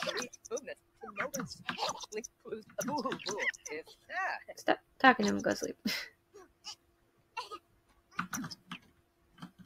Stop talking to him go sleep.